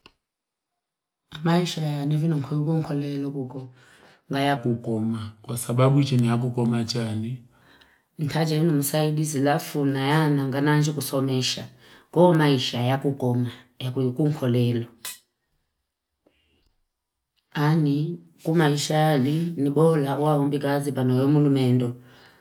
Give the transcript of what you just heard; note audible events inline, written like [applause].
Maisha ya anivino mkuyukumko lelo kuko, nga ya kukoma. Kwa sababu jini ya kukoma chani, nitaja ino msaidizi lafu na yana ngananji kusumesha. Kwa maisha ya kukoma, ya kuyukumko lelo. [noise] Ani, ku maisha yali, ni bola kwa humbi kazi panayomu lumendo.